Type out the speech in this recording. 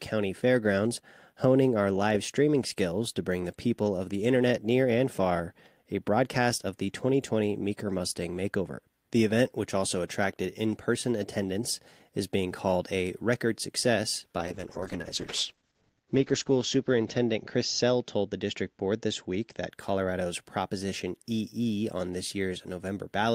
County Fairgrounds, honing our live streaming skills to bring the people of the internet near and far a broadcast of the 2020 Meeker Mustang Makeover. The event, which also attracted in person attendance, is being called a record success by event organizers. Meeker School Superintendent Chris Sell told the district board this week that Colorado's Proposition EE on this year's November ballot